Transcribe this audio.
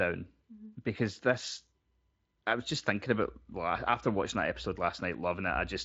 down mm-hmm. because this I was just thinking about after watching that episode last night, loving it. I just